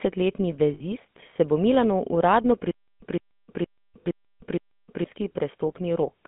vezist se bo Milanu uradno zimski prestopni rok.